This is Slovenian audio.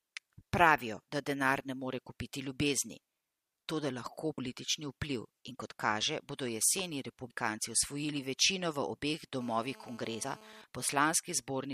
Pravijo, da denar ne more kupiti ljubezni, toda lahko politični vpliv, in kot kaže, bodo jeseni republikanci osvojili večino v obeh domovih kongresa, poslanski zbornici